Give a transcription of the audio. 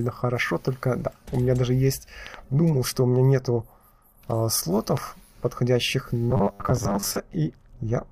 хорошо, только, да, у меня даже есть... Думал, что у меня нету э, слотов подходящих, но оказался, и я